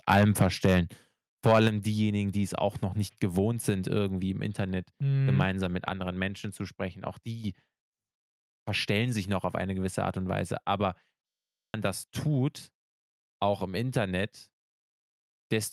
allem verstellen. Vor allem diejenigen, die es auch noch nicht gewohnt sind, irgendwie im Internet mhm. gemeinsam mit anderen Menschen zu sprechen. Auch die verstellen sich noch auf eine gewisse Art und Weise. Aber man das tut, auch im Internet, desto